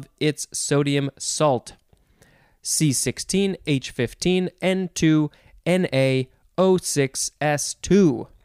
its sodium salt, C16H15N2NaO6S2.